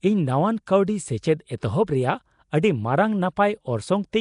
ᱤᱧ ᱱᱟᱶᱟᱱ ᱠᱟᱹᱣᱰᱤ ᱥᱮᱪᱮᱫ ᱮᱛᱚᱦᱚᱵ ᱨᱮᱭᱟᱜ ᱟᱹᱰᱤ ᱢᱟᱨᱟᱝ ᱱᱟᱯᱟᱭ ᱚᱨᱥᱚᱝ ᱛᱮᱧ